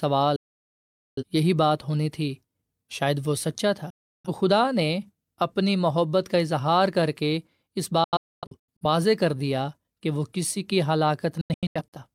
سوال یہی بات ہونی تھی شاید وہ سچا تھا خدا نے اپنی محبت کا اظہار کر کے اس بات کو واضح کر دیا کہ وہ کسی کی ہلاکت نہیں چاہتا